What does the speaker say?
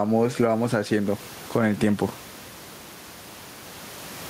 vamos, lo vamos haciendo con el tiempo.